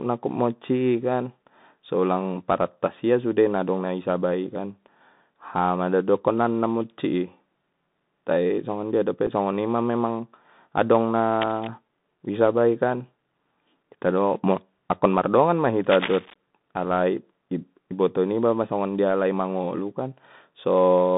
nakkup monci i kan so ulang parattas ia sude na dong na di saba i kan hama do dokonan na mocci i tai songon dia dope songoni ma memang adong na i sabai kan ita do akkon mardongan ma hita dot alai boto niba ma songon dia alai mangolu so